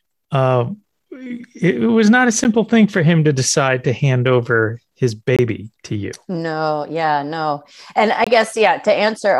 Uh, it, was not a simple thing for him to decide to hand over his baby to you no yeah no and i guess yeah to answer